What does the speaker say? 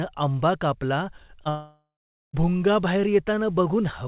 आंबा कापला भुंगा बाहेर येताना बघून